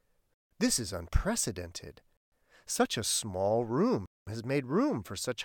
this is unprecedented. Such a small room has made room for such